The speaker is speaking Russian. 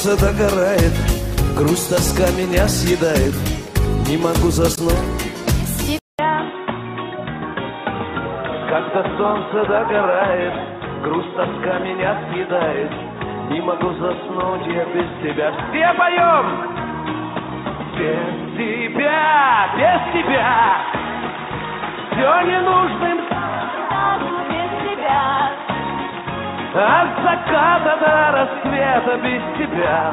догорает, грусть тоска меня съедает, не могу заснуть тебя. Когда солнце догорает, грусть тоска меня съедает, не могу заснуть я без тебя. Все поем! Без тебя, без тебя, все ненужным без тебя. От заката до рассвета без тебя,